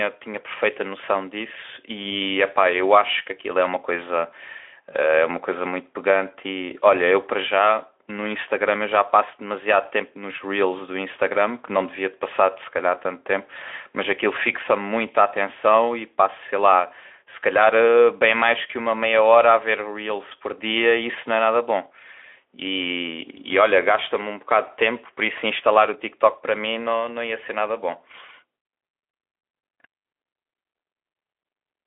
tinha perfeita noção disso e, epá, eu acho que aquilo é uma coisa, eh, é uma coisa muito pegante e, olha, eu para já no Instagram eu já passo demasiado tempo nos Reels do Instagram, que não devia de passar se calhar tanto tempo. Mas aquilo fixa-me muito a atenção e passo, sei lá, se calhar eh, bem mais que uma meia hora a ver Reels por dia e isso não é nada bom. E, e olha, gasta-me um bocado de tempo, por isso instalar o TikTok para mim não, não ia ser nada bom.